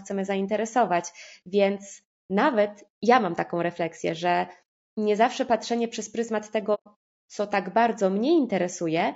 chcemy zainteresować. Więc nawet ja mam taką refleksję, że nie zawsze patrzenie przez pryzmat tego, co tak bardzo mnie interesuje,